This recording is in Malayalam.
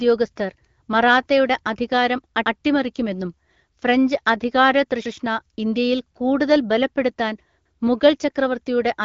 ഉദ്യോഗസ്ഥർ മറാത്തയുടെ അധികാരം അട്ടിമറിക്കുമെന്നും ഫ്രഞ്ച് അധികാരതൃഷ്ണ ഇന്ത്യയിൽ കൂടുതൽ ബലപ്പെടുത്താന്‍ മുഗൾ ചക്രവർത്തിയുടെ